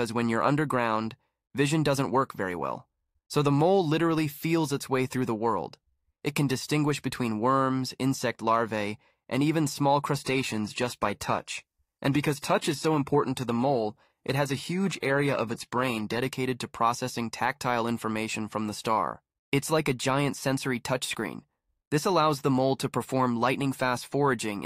when you're underground, vision doesn't work very well. So the mole literally feels its way through the world. It can distinguish between worms, insect larvae, and even small crustaceans just by touch. And because touch is so important to the mole, it has a huge area of its brain dedicated to processing tactile information from the star. It's like a giant sensory touchscreen. This allows the mole to perform lightning fast foraging